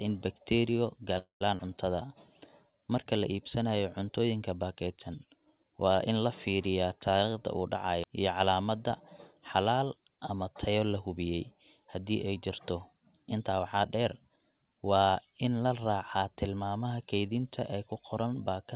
in[bacteria]galaan cuntada, Marka la iibsanaayo cuntooyinka baakeedsan waan in lafiiriyaa tariiqda uu dacaayo iyo calaamada xalaal ama tayo lahubiye hadii aay jirto, intaa waxaa deer waa in laraaca tilmaamaha keedinta oo kuqoran baakadka